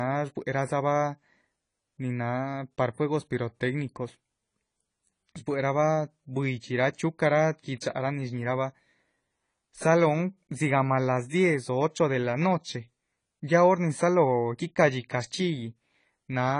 náh shbbueradzabah nin náha par fuegos pirotecnicos shbuerabah buidxirachxí, chxiucarah gui´dxa rah nin shñíhirabah. dzalóhon dzigah mas las diez o ocho de la noche ya hor ni dzalóhon guica´dxí cashchxílli náha